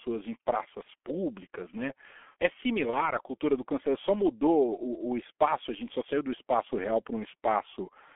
pessoas em praças públicas, né, é similar à cultura do cancelamento, só mudou o, o espaço, a gente só saiu do espaço real para um espaço